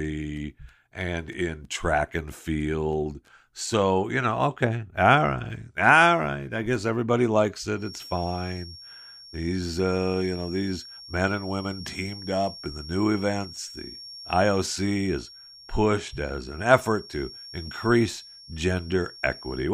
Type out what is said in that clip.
and in track and field. So, you know, okay, all right, all right. I guess everybody likes it. It's fine. These, uh, you know, these men and women teamed up in the new events. The IOC is pushed as an effort to increase gender equity.